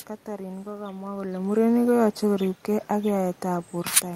Catherine kokamwa kole murenik koyoche koribke ak yaet tab bortanyin.